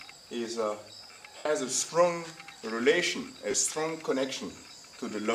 is, uh, has a strong relation, a strong connection to the